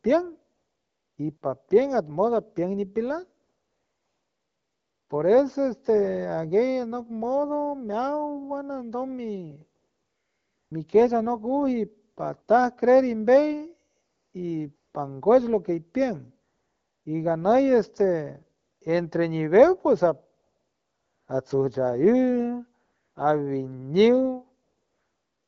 y papiüng atmod apiüng nipilan poreso es teagey enoc modo meáwan andom miquiech anoc uj ypataj crer imbey y pangüch loquie ipiüng y nganüy este entre niwecüs atsujchayü awiniw